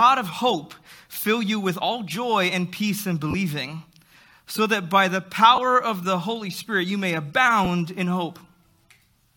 of hope fill you with all joy and peace in believing, so that by the power of the Holy Spirit you may abound in hope.